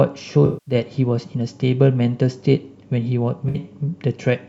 showed that he was in a stable mental state when he were made the threat